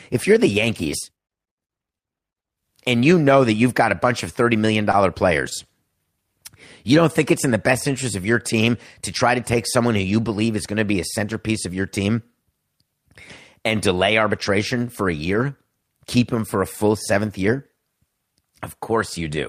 If you're the Yankees and you know that you've got a bunch of $30 million players, you don't think it's in the best interest of your team to try to take someone who you believe is going to be a centerpiece of your team and delay arbitration for a year, keep him for a full seventh year? Of course you do.